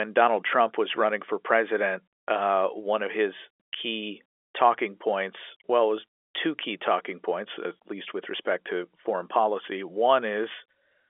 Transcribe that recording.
Donald Trump was running for president, uh, one of his key talking points, well, it was two key talking points, at least with respect to foreign policy. One is